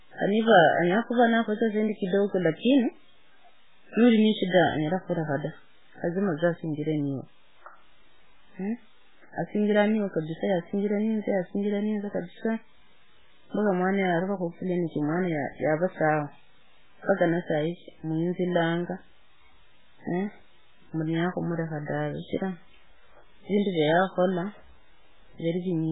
khari niva anyalakhukueza sendi kidogo lakini, nari nishida anyala kukhureka ta, asinjira niwe kabisa, paka mwanayo naruli khuclinic yarua sawa paka na sai mhuhinzilanga eeh, nyala khumulekha tawe, vindu via yakholla viari zindu